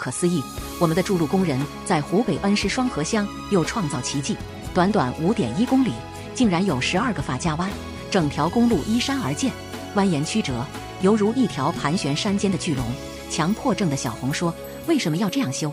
可思议！我们的筑路工人在湖北恩施双河乡又创造奇迹，短短五点一公里，竟然有十二个发家弯，整条公路依山而建，蜿蜒曲折，犹如一条盘旋山间的巨龙。强迫症的小红说：“为什么要这样修？